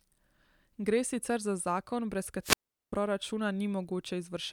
Gre sicer za zakon, brez proračuna ni mogoče